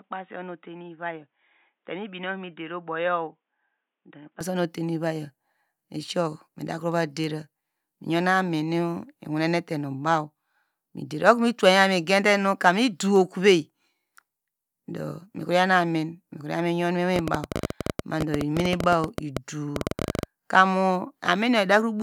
oyor nu otenuivayor, tenu mibinu komumidero obuyo do mi kpuse onutenu ivayor do mi dakrova dera maminu iwonete nu baw midira okuno mitowaya omegende kam idow okuve, do mi yaw nu amiin mikroyor yon miwin baw kamu amin yor idukro